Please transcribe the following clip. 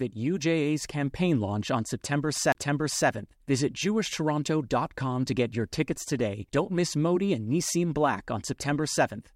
at UJA's campaign launch on September 7th. Visit jewishtoronto.com to get your tickets today. Don't miss Modi and Nissim Black on September 7th.